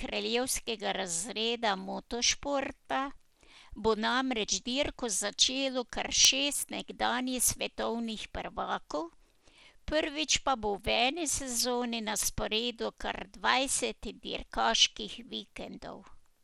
kraljevskega razreda motošporta bo namreč dirko začelo kar šest nekdanjih svetovnih prvakov, prvič pa bo v eni sezoni na sporedu kar dvajset dirkaških vikendov.